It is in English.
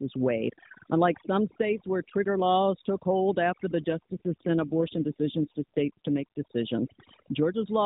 Wade. Unlike some states where trigger laws took hold after the justices sent abortion decisions to states to make decisions, Georgia's